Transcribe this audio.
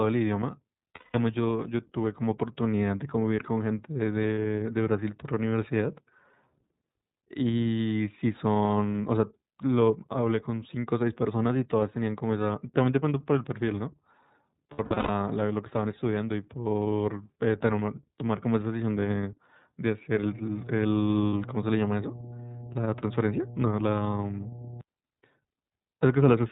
el idioma, digamos, yo, yo tuve como oportunidad de convivir con gente de, de Brasil por la universidad y si son, o sea, lo hablé con cinco o seis personas y todas tenían como esa, también depende por el perfil, ¿no? por la, la- lo que estaban estudiando y por eh, tener tomar como esa decisión de, de hacer el, el- ¿cómo se le llama eso? La transferencia, no, la... um, Es que se las